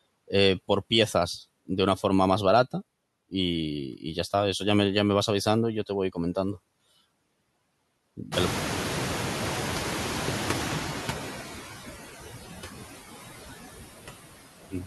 eh, por piezas de una forma más barata y, y ya está. Eso ya me, ya me vas avisando y yo te voy comentando. Ya lo... ¿qué? Ujú.